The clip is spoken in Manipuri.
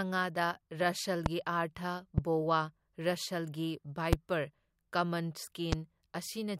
ꯉꯥꯗ ꯔꯁꯜꯒꯤ ꯑꯔꯊ ꯕꯣꯋꯥ, ꯔꯁꯜꯒꯤ ꯚꯥꯏꯄꯔ, ꯀꯃꯟ ꯁ꯭ꯀꯤꯟ, ꯑꯁꯤꯅꯆꯤꯡꯕ